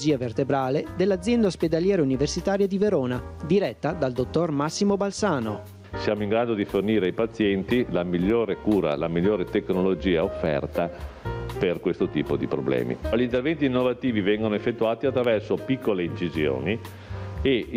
vertebrale dell'azienda ospedaliera universitaria di Verona, diretta dal dottor Massimo Balsano siamo in grado di fornire ai pazienti la migliore cura, la migliore tecnologia offerta per questo tipo di problemi. Gli interventi innovativi vengono effettuati attraverso piccole incisioni e